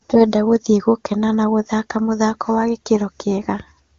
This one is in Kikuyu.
Tũrenda gũthiĩ gũkena na gũthake mũthako wa gĩkĩro kĩega."